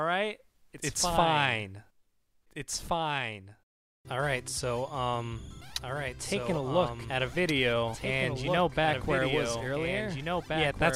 right? It's fine. It's fine. All right, so um taking a look at a video and you know back where